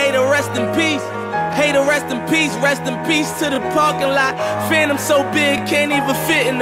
hey, to rest in peace. Hater, rest in peace, rest in peace to the parking lot. Phantom so big, can't even fit in